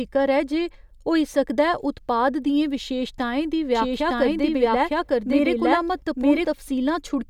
फिकर ऐ जे होई सकदा ऐ उत्पाद दियें विशेशताएं दी व्याख्या करदे बेल्लै मेरे कोला म्हत्तवपूर्ण तफसीलां छुड़की